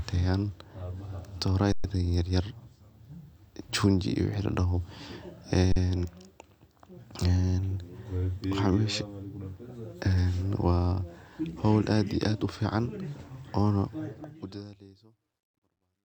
ibaadheyan dooro aa yaryar junji. Wixii ladaho en. En khawish en waa howl aadi aad u fiican oo noo u jalleysu barbarinta.